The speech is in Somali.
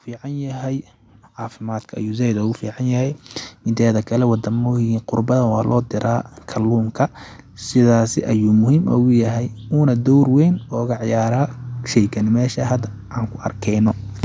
fiican yahay ,cafimaadka ayuu zaaid oogu fiican yahay, mideeda kale wadamooyin qurba waa loo diraa kalluunka ,sidaasi ayuu muhim oogu yahay uuna door weyn ooga ciyaraa sheygani aan meesha ku arkeeyno.